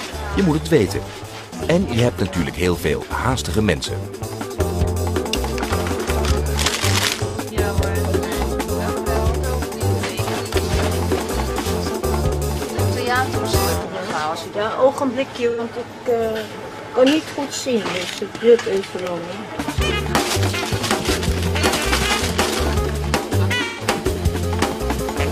Je moet het weten en je hebt natuurlijk heel veel haastige mensen. Ja, een ogenblikje, want ik uh, kan niet goed zien, dus het duurt even lang.